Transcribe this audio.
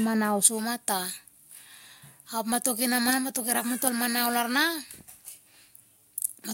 manau soima ta ap mato ki nama mato kirak matol manau larna